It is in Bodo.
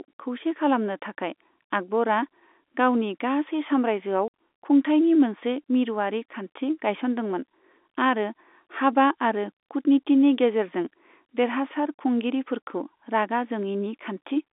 खौसे खालामनो थाखाय, आकबरा गावनि गासै साम्रायजोआव खुंथायनि मोनसे मिरुआरि खान्थि गायसनदोंमोन आरो हाबा आरो कूटनितिनि गेजेरजों देरहासार खुंगिरिफोरखौ रागा जोङिनि खान्थि